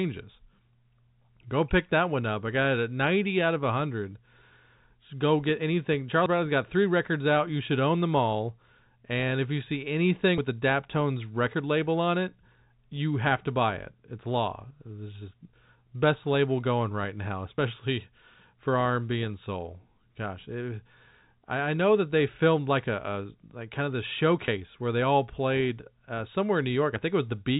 Changes. Go pick that one up. I got it at 90 out of 100. Just go get anything. Charles Bradley's got three records out. You should own them all. And if you see anything with the Daptones record label on it, you have to buy it. It's law. This is best label going right now, especially for R and B and soul. Gosh, it, I, I, know that they filmed like a, a, like kind of the showcase where they all played uh, somewhere in New York. I think it was the